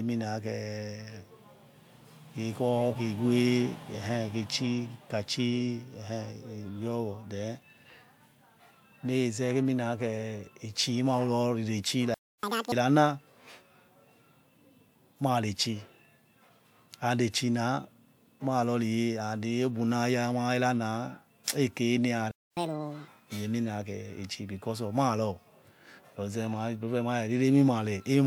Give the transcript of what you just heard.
eminakhe ekhor khe ewe ekhe echi ikachi ekhe eyor wor than emekhe zeh echi maruroriri echi like that erana ma reh echi and echi na na rori and ebu nayamah erana ekere neh ra re eri mie eminakhe echi because of maror roze ma prefer mareriri emimare